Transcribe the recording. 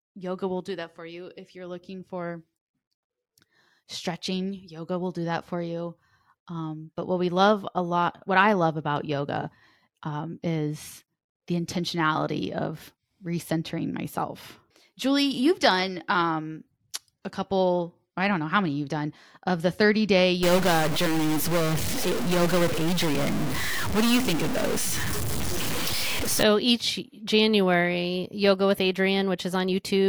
yoga will do that for you. If you're looking for stretching. Yoga will do that for you. Um, but what we love a lot, what I love about yoga um, is the intentionality of recentering myself. Julie, you've done um, a couple, I don't know how many you've done, of the 30 day yoga journeys with Yoga with Adriene. What do you think of those? So each January, Yoga with Adriene, which is on YouTube,